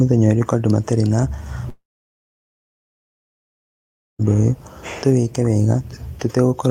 mũthenya ũrĩkũ andũ mataĩ na ũndũ ũyũ, tũwĩke wega tũtegũkorwo